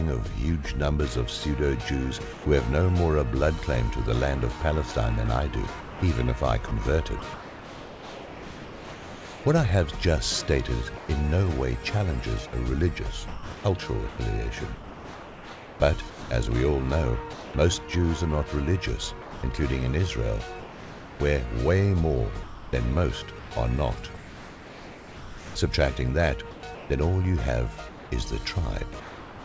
of huge numbers of pseudo-Jews who have no more a blood claim to the land of Palestine than I do, even if I converted. What I have just stated in no way challenges a religious or cultural affiliation but, as we all know, most Jews are not religious, including in Israel, where way more than most are not. Subtracting that, then all you have is the tribe,